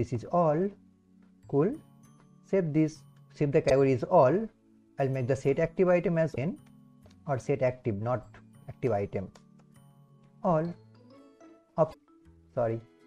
this is all cool save this save the category is all I'll make the set active item as again or set active not active item all ops sorry